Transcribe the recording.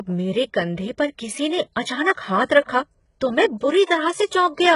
मेरे कंधे पर किसी ने अचानक हाथ रखा तो मैं बुरी तरह से चौंक गया।